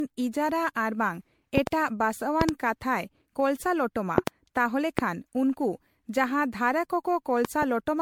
ᱤᱡᱟᱨᱟ ᱟᱨᱵᱟᱝ ᱮᱴᱟᱜ ᱵᱟᱥᱟᱣᱟᱱ ᱠᱟᱛᱷᱟᱭ ᱠᱚᱞᱥᱟ ᱞᱚᱴᱚᱢᱟ, ᱛᱟᱦᱚᱞᱮᱷᱟᱱ ᱩᱱᱠᱩ ᱡᱟᱦᱟᱸ ᱫᱷᱟᱨᱟ ᱠᱚᱠᱚ ᱠᱚᱞᱥᱟ ᱞᱚᱴᱚᱢ